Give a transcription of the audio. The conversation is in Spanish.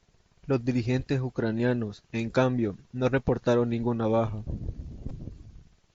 Los dirigentes ucranianos, en cambio, no reportaron ninguna baja.